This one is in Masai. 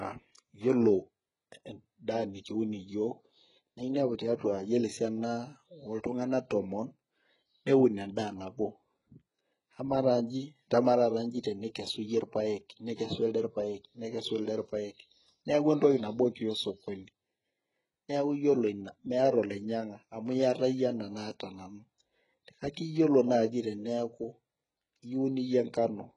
ayiolo endaa nikiun yiok, naa inepu yiolo tiatua esiana oltunganak tomon ,neun endaa nabo, ama taaata tenikess iyieu irpaek nekesu elde irpaek neeku entoki nabo kiya osokuoni neeku yiolo ina meeta olainyanga amu iyata yie ena naata nanu, kake yiolo naaji teneeku iun iyieu enkano